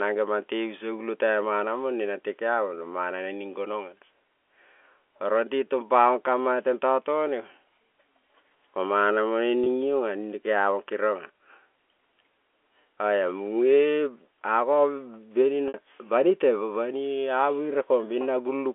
Nangemang te biso gulo tal mana mone na nte kea-mong oro mana nening gonong-a, oro te tong paongkama-a tenta to-ne, ko mana mone ning iong-a ni-ne keamang keriong-a aga benina banite bani-i-a vere kong ben-na gulung